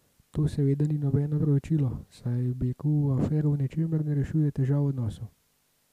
To seveda ni nobeno opravičilo, saj beg v afero v ničemer ne rešuje težav v odnosu.